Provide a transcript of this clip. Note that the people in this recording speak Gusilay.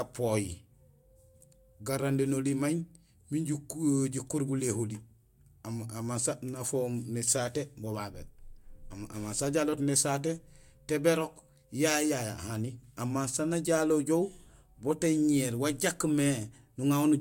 gapooy, garandéén oli may min jikuur guléholi, amansa nafahol nésaté bo babé; amansa ajaloot nésaté té bérok yayé yayé hani, amansa najalojoow boot éñéér wa jakmé nuŋawo